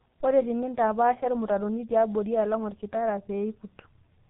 Ore tinintapasha irmutaroni tiabori alang orketira pee iput